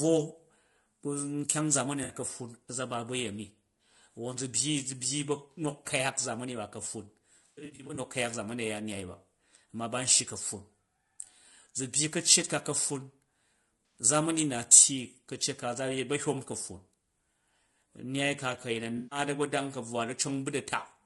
buwo nu nkyang zamani kapffun aza ba bu ayemi, won zu byyi zu byyi ba̱nok ku̱yak zamani ba ka̱pffun yin byyi ba̱nok ku̱yak zamani a̱ya nnyai ba ma ba̱n shyi ka̱pffun, zu byyi ka̱ccet ka ka̱pffun, zamani na tyyi ka̱ccet ka a̱ za yet ba a̱hyam kapffun, nnyai ka ku a̱yin a naat a̱gbadang ka̱bvwa a ru cong budi a̱tak